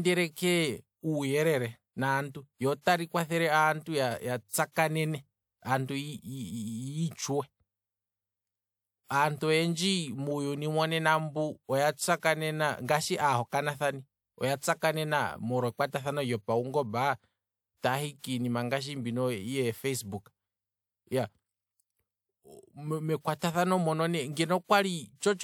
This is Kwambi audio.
taandeleke uuyelele lootali kwathele aantu ya tsakanene, aantu yii tshuwe, aantu oyendji muuyuni mbu wanaka nena mbu, uunene aahokana thani oya tsakanena molwa omakwata thano gopaungomba, taahi kiinima ngaashi mbika yeefacebook, iyaa, mekwatathano mono ne ngeno okwali, tsho tsho